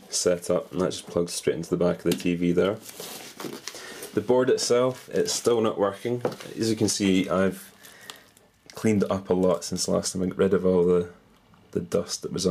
set up, and that just plugs straight into the back of the TV there. The board itself, it's still not working. As you can see, I've cleaned it up a lot since last time I got rid of all the, the dust that was